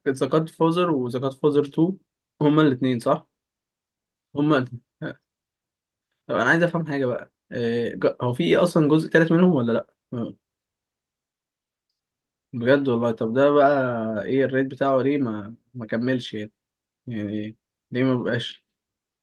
جاد فوزر وذا جاد فوزر 2 هما الاثنين صح هما طب انا عايز افهم حاجه بقى إيه ج- هو في ايه اصلا جزء تالت منهم ولا لا م- بجد والله طب ده بقى ايه الريت بتاعه ليه ما ما كملش يعني يعني ليه ما بقاش